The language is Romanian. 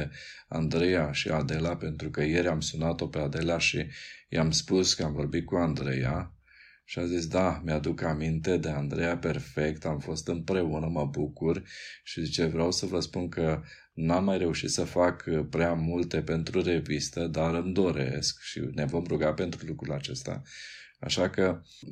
Andreea și Adela, pentru că ieri am sunat-o pe Adela și i-am spus că am vorbit cu Andreea și a zis, da, mi-aduc aminte de Andreea perfect, am fost împreună, mă bucur și zice, vreau să vă spun că n-am mai reușit să fac uh, prea multe pentru revistă, dar îmi doresc și ne vom ruga pentru lucrul acesta. Așa că